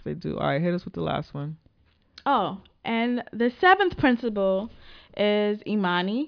they do. All right, hit us with the last one. Oh, and the seventh principle is Imani,